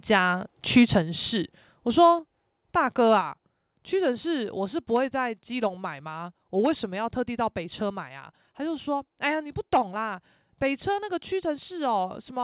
家屈臣氏。我说：“大哥啊，屈臣氏我是不会在基隆买吗？我为什么要特地到北车买啊？”他就说：“哎呀，你不懂啦，北车那个屈臣氏哦，什